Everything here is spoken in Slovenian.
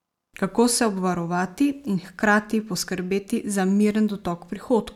Kako se obvarovati in hkrati poskrbeti za miren dotok prihodkov?